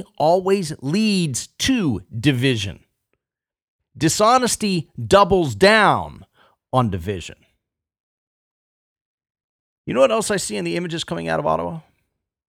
always leads to division. Dishonesty doubles down on division. You know what else I see in the images coming out of Ottawa?